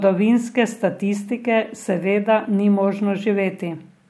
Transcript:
zgodovinske statistike seveda ni možno živeti.